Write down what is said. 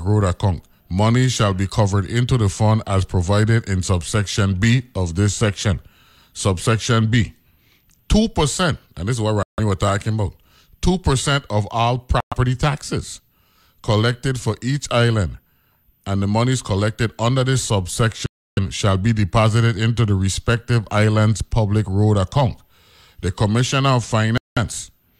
Road Account. Money shall be covered into the fund as provided in subsection B of this section. Subsection B 2%, and this is what Ronnie was talking about 2% of all property taxes collected for each island and the monies collected under this subsection shall be deposited into the respective island's public road account. The Commissioner of Finance